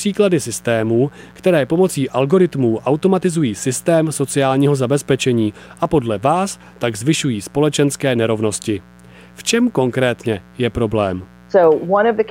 příklady systémů, které pomocí algoritmů automatizují systém sociálního zabezpečení a podle vás tak zvyšují společenské nerovnosti. V čem konkrétně je problém?